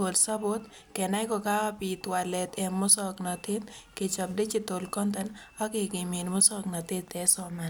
support ,kenai kokabit walet eng musoknotet , kechob digital content ak kekimit musoknotet eng somanet